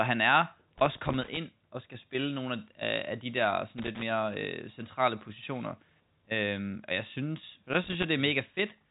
han er også kommet ind og skal spille nogle af, af de der sådan lidt mere øh, centrale positioner. Øhm, og jeg synes, for der synes jeg, det er mega fedt,